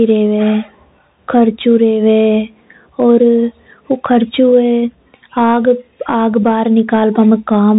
रेवे। आसा का घणा प्रकार का औजार रेवे जो इनके काम में आवे। या को करचू है नि वो आग भार निकालब में काम